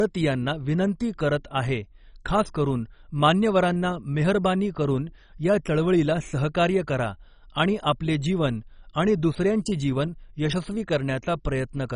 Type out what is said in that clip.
भारतियांना वीनंती करत आहे ख़ास करून मान्यवरांना मेहरबानी करून या चळवळीला सहकार्य करा आणि आपले जीवन आणि दुसऱ्यांचे जीवन यशस्वी करण्याचा प्रयत्न